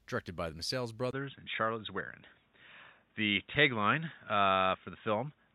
directed by the Maysles brothers and Charlotte Zwerin. The tagline uh, for the film